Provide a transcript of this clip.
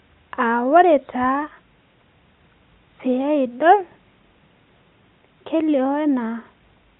aa ore taa pee idol, kelioo anaa